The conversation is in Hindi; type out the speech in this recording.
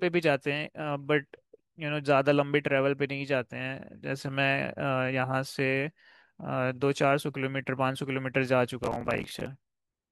पे भी जाते हैं बट यू नो ज़्यादा लंबी ट्रैवल पे नहीं जाते हैं जैसे मैं अ, यहाँ से अ, दो चार सौ किलोमीटर पाँच सौ किलोमीटर जा चुका हूँ बाइक से